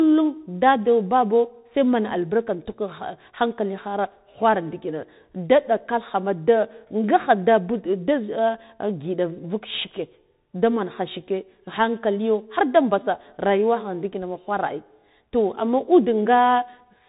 kullum dado baba sa men albarka ntuk kha hankali khara ghwara nɗikina nda ɗakalkhama da ngakha da but da zha ngiɗa vug shiɗe daman kha shike khankaliyo hardi mɓasa rayuwa kha nɗikina ma ghwara ai to amma ude aga